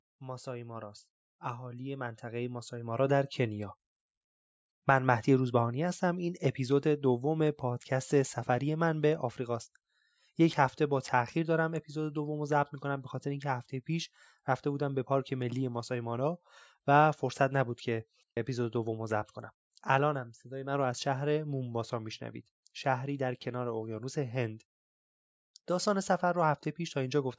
ماسای ماراست اهالی منطقه ماسای مارا در کنیا من مهدی روزبهانی هستم این اپیزود دوم پادکست سفری من به آفریقاست یک هفته با تاخیر دارم اپیزود دوم رو ضبط میکنم به خاطر اینکه هفته پیش رفته بودم به پارک ملی ماسای مارا و فرصت نبود که اپیزود دوم رو ضبط کنم الانم صدای من رو از شهر مومباسا میشنوید شهری در کنار اقیانوس هند داستان سفر رو هفته پیش تا اینجا گفتم